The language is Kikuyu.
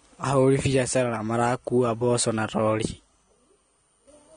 Ahũri biacara marakuua mboco na rori.